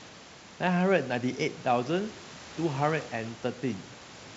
nine hundred ninety eight thousand two hundred and thirteen